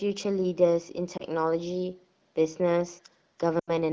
future leaders in technology business government and